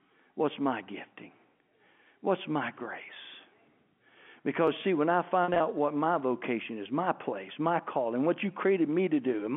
What's my gifting? What's my grace? Because, see, when I find out what my vocation is, my place, my calling, what you created me to do, and